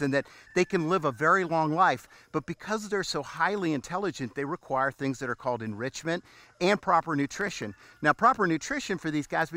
in that they can live a very long life, but because they're so highly intelligent, they require things that are called enrichment and proper nutrition. Now, proper nutrition for these guys,